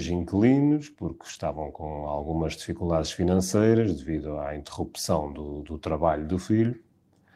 inquilinos, porque estavam com algumas dificuldades financeiras devido à interrupção do, do trabalho do filho.